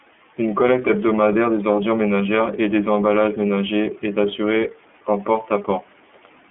Une collecte hebdomadaire des ordures ménagères et des emballages ménagers est assurée en porte-à-porte.